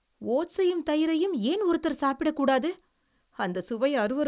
ஓட்ஸையும் தயிரையும் ஏன் ஒருத்தரு சாப்பிடக்கூடாது? அந்த சுவை அருவருப்பா